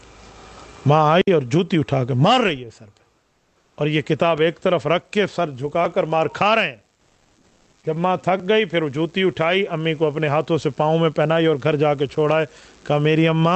ماں آئی اور جوتی اٹھا کے مار رہی ہے سر پہ اور یہ کتاب ایک طرف رکھ کے سر جھکا کر مار کھا رہے ہیں جب ماں تھک گئی پھر وہ جوتی اٹھائی امی کو اپنے ہاتھوں سے پاؤں میں پہنائی اور گھر جا کے چھوڑائے کہا میری اماں